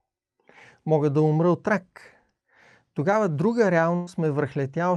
Мога да умра от рак. Тогава друга реалност ме връхлетя